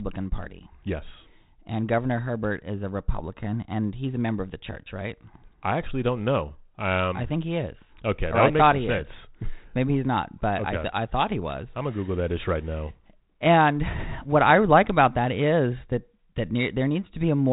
Republican Party. Yes. And Governor Herbert is a Republican, and he's a member of the church, right? I actually don't know. Um, I think he is. Okay, that I makes thought sense. Is. Maybe he's not, but okay. I, th- I thought he was. I'm gonna Google that ish right now. And what I like about that is that that ne- there needs to be a moral